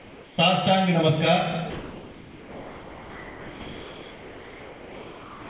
சாஷ்டாங்க நமஸ்கார்